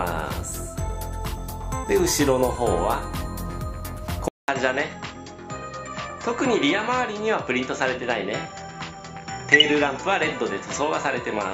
ますで後ろの方はこんな感じだね特にリア周りにはプリントされてないねテールランプはレッドで塗装がされて